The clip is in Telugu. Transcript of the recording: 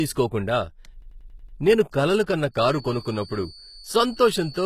తీసుకోకుండా నేను కలలు కన్న కారు కొనుకున్నపుడు సంతోషంతో గాలిలో